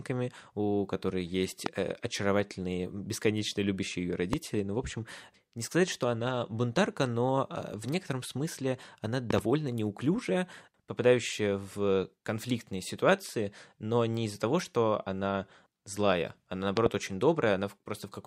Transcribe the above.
у которой есть э, очаровательные, бесконечно любящие ее родители. Ну, в общем, не сказать, что она бунтарка, но э, в некотором смысле она довольно неуклюжая, попадающая в конфликтные ситуации, но не из-за того, что она злая. Она, наоборот, очень добрая, она просто в какой-то